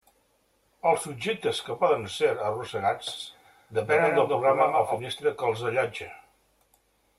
Els objectes que poden ser arrossegats depenen del programa o finestra que els allotja.